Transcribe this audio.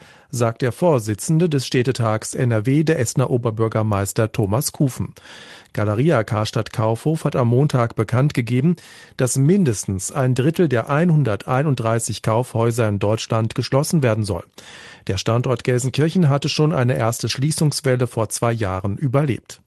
sagt der Vorsitzende des Städtetags NRW, der Essener Oberbürgermeister Thomas Kufen. Galeria Karstadt Kaufhof hat am Montag bekannt gegeben, dass mindestens ein Drittel der 131 Kaufhäuser in Deutschland geschlossen werden soll. Der Standort Gelsenkirchen hatte schon eine erste Schließungswelle vor zwei Jahren überlebt.